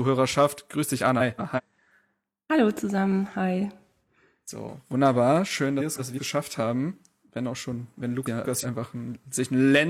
Zuhörerschaft. Grüß dich, Anna. Hi. Hallo zusammen. Hi. So, wunderbar. Schön, dass wir es geschafft haben. Wenn auch schon, wenn Lukas hier einfach ein, sich einen Lenz